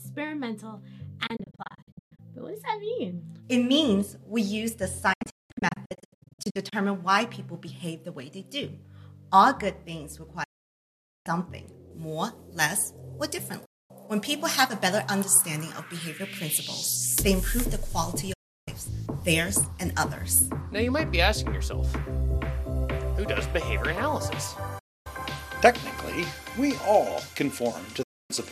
experimental and applied. But what does that mean? It means we use the scientific method to determine why people behave the way they do. All good things require something more, less, or differently. When people have a better understanding of behavior principles, they improve the quality lives, theirs and others. Now, you might be asking yourself who does behavior analysis? Technically, we all conform to principles